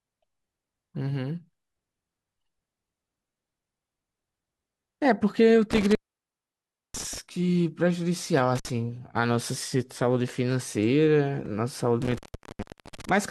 Uhum. É, porque o que prejudicial, assim, à nossa si- saúde financeira, nossa saúde Mas,